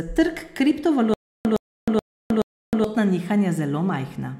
Za trg kriptovalut nihanja zelo majhna.